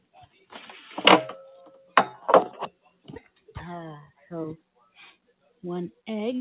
So one egg,